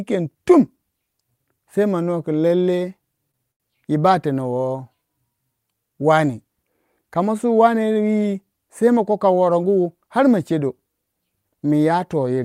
hen tum manua win yi ba tena yi ken tum manua kin yi ba tena woh wane kama su wane wil ma ko ka worongu har ma chedo min yato yiri